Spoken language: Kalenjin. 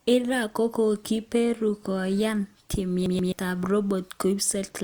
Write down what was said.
Iran kokokiperu konya tyemet ab robot koib setilste